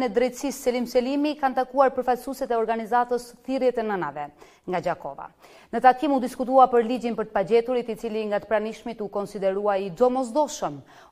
e Drejtsis Selim Selimi kanë takuar përfaqësuset e organizatës Thirjet e Nënave nga Gjakova. Në takim u diskutua për ligjin për të pagjeturit i cili nga të pranishmit u konsiderua i domosdoshëm.